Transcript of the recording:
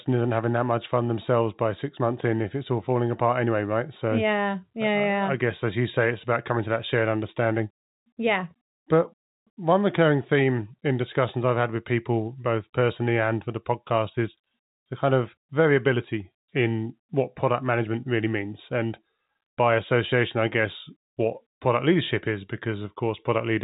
isn't having that much fun themselves by six months in if it's all falling apart anyway, right? So, yeah, yeah, I, yeah. I guess, as you say, it's about coming to that shared understanding. Yeah. But one recurring theme in discussions I've had with people, both personally and for the podcast, is the kind of variability in what product management really means. And by association, I guess, what product leadership is, because of course, product leaders